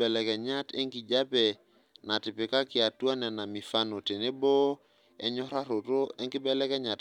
oonkibelekenyat enkijiepe naatipikaki atua nena mifano tenebo enyorraroto enkibelekenyata